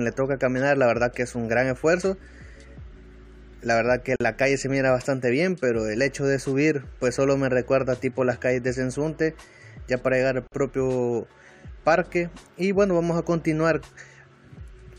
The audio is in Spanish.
le toca caminar la verdad que es un gran esfuerzo. La verdad que la calle se mira bastante bien, pero el hecho de subir pues solo me recuerda tipo las calles de Sensunte, ya para llegar al propio parque. Y bueno, vamos a continuar